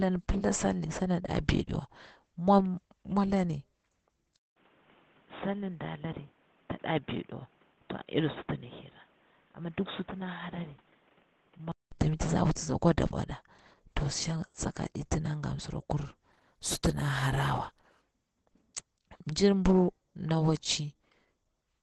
mwolan pilla sal ni, sal ni ada bediwa mi mwolanni sal ning ndalari tada bediwa to an iri sutun hiri ama duk sutun da harari mi dametisi a wutisi a dabwada to shang saka di tin danga msurakur sutin dang harawa. Mjir mburu na waci